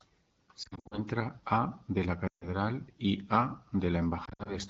Se encuentra a de la Catedral y a de la embajada de